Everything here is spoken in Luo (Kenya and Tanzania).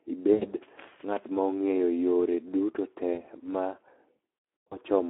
ibed ng'at mong'eyo yore duto te ma ochomo